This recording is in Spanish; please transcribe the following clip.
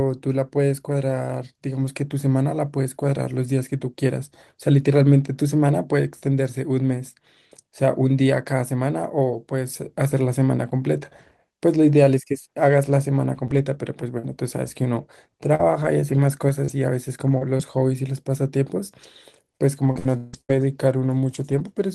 tú la puedes cuadrar, digamos que tu semana la puedes cuadrar los días que tú quieras. O sea, literalmente tu semana puede extenderse un mes, o sea, un día cada semana o puedes hacer la semana completa. Pues lo ideal es que s- hagas la semana completa, pero pues bueno, tú sabes que uno trabaja y hace más cosas y a veces como los hobbies y los pasatiempos, pues como que no les puede dedicar uno mucho tiempo, pero